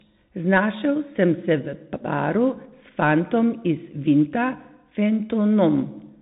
Znašel sem se v paru s fantom iz Vinta, Fentonom.